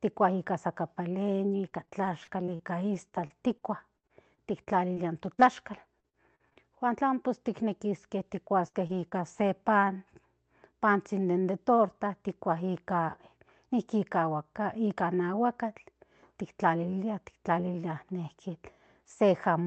tikua nika sacapaleño nika tlashkal nika iztakl tikua tiktlalilia in to tlashkal o tlamo tiknekiske tlakuaske nika se panzhin den de torta tikua nika aguakal tiktlalilia nejki se